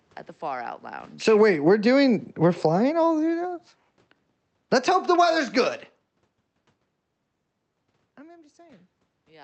at the Far Out Lounge. So wait, we're doing, we're flying all through those. Let's hope the weather's good. I mean, I'm just saying. Yeah,